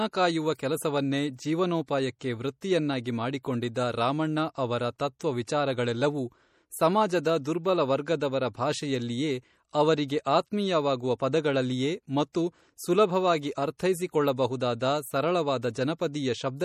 ಕಾಯುವ ಕೆಲಸವನ್ನೇ ಜೀವನೋಪಾಯಕ್ಕೆ ವೃತ್ತಿಯನ್ನಾಗಿ ಮಾಡಿಕೊಂಡಿದ್ದ ರಾಮಣ್ಣ ಅವರ ತತ್ವ ವಿಚಾರಗಳೆಲ್ಲವೂ ಸಮಾಜದ ದುರ್ಬಲ ವರ್ಗದವರ ಭಾಷೆಯಲ್ಲಿಯೇ ಅವರಿಗೆ ಆತ್ಮೀಯವಾಗುವ ಪದಗಳಲ್ಲಿಯೇ ಮತ್ತು ಸುಲಭವಾಗಿ ಅರ್ಥೈಸಿಕೊಳ್ಳಬಹುದಾದ ಸರಳವಾದ ಜನಪದೀಯ